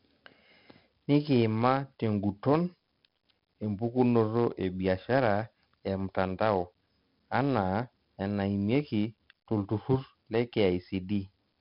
Nikiima tenguton empukunoto ebiashara emtandao anaa enaimieki tolturrurr le KICD.